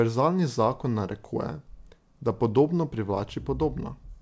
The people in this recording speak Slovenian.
Univerzalni zakon narekuje, da podobno privlači podobno.